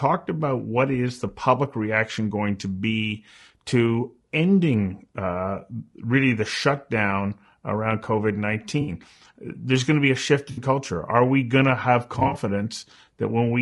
talked about what is the public reaction going to be to ending uh, really the shutdown around COVID 19. There's going to be a shift culture. Are we going to have confidence that when we